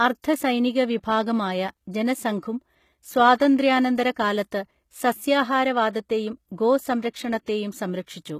അർധസൈനിക വിഭാഗമായ ജനസംഘും സ്വാതന്ത്ര്യാനന്തര കാലത്ത് സസ്യാഹാരവാദത്തെയും ഗോസംരക്ഷണത്തെയും സംരക്ഷിച്ചു